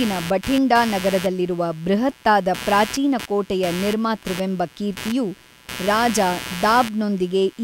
ಬಠಿಂಡಾ ನಗರದಲ್ಲಿರುವ ಬೃಹತ್ತಾದ ಪ್ರಾಚೀನ ಕೋಟೆಯ ನಿರ್ಮಾತೃವೆಂಬ ಕೀರ್ತಿಯು ರಾಜ ದಾಬ್‌ನೊಂದಿಗೆ